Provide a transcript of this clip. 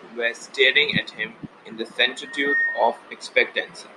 were staring at him in certitude of expectancy.